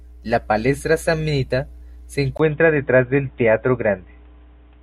La palestra Samnita se encuentra detrás del Teatro Grande.